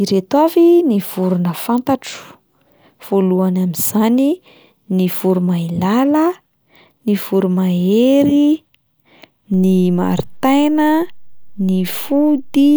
Ireto avy ny vorona fantatro: voalohany amin'izany ny voromailala, ny voromahery, ny maritaina, ny fody,